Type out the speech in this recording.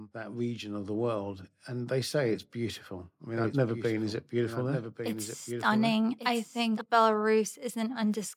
that region of the world, and they say it's beautiful. I mean, I've never been. Is it beautiful there? It's stunning. I think Belarus is an undiscovered